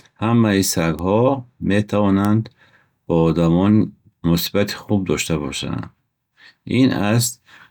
ҳамаи сагҳо метавонанд бо одамон муносибати хуб дошта бошанд. Ин аз